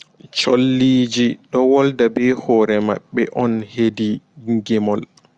Cholliji ɗo wolda bee hoore maɓɓe on hedi gimol.